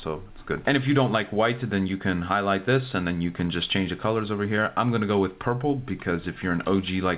so it's good. And if you don't like white, then you can highlight this and then you can just change the colors over here. I'm going to go with purple because if you're an OG like